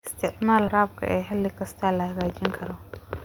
Isticmaal waraabka ee xilli kasta la hagaajin karo.